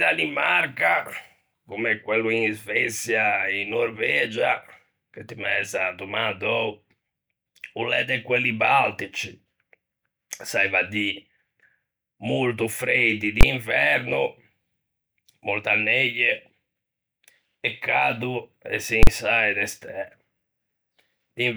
Danimarca, comme quello in Sveçia e in Norvegia, che ti m'æ za domandou, o l'é de quelli baltici, saiva à dî, molto freidi d'inverno, molta neie, e cado e çinsae de stæ;